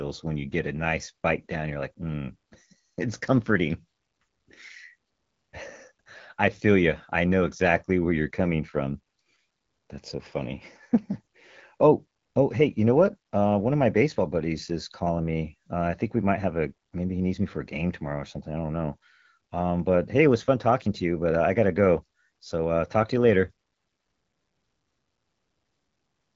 feels when you get a nice bite down you're like mm, it's comforting i feel you i know exactly where you're coming from That's so funny. Oh, oh, hey, you know what? Uh, one of my baseball buddies is calling me. Uh, I think we might have a maybe he needs me for a game tomorrow or something. I don't know. Um, but hey, it was fun talking to you, but uh, I gotta go. So uh, talk to you later.